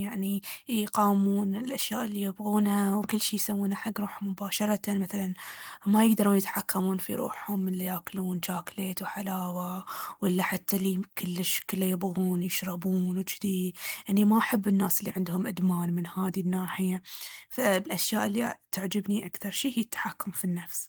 يعني يقاومون الأشياء اللي يبغونها، وكل شي يسوونه حق روحهم مباشرةً. مثلاً ما يقدرون يتحكمون في روحهم، إله ياكلون جاكليت وحلاوة، اللي حتى كلش كله يبغون يشربون وجذي. أني ما أحب الناس اللي عندهم إدمان من هاذي الناحية. فالأشياء اللي تعجبني أكثر شي هي التحكم في النفس.